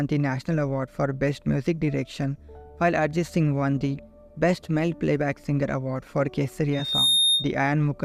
the National Award for Best Music Direction, while Arijit Singh won the Best Male Playback Singer Award for Kesariya Song. The Ayan Mukherjee